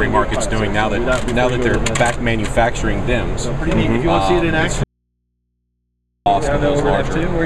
two market's doing now that now that they're back manufacturing DIMMs. So pretty neat. If you want to see it in um, action, cost of those larger